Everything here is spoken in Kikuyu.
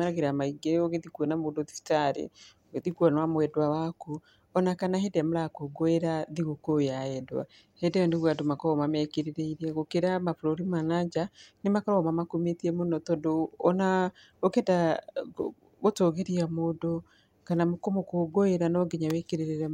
maingĩ ũgithiĩ kuona mũndũ thibitarĩ, ũgĩthiĩ kuona mwendwa waku, ona kana hĩndĩ ĩrĩa mũrakũngũĩra thigũkũ ya endwa, hĩndĩ ĩyo nĩguo andũ makoragwo mamekĩrithĩirie, gũkĩra mabũrũri ma nanja nĩ makoragwo mamakumĩtie mũno, tondũ ona ũngĩenda gũtũgĩria mũndũ kana kũmũkũngũĩra no nginya wĩkĩrĩrĩre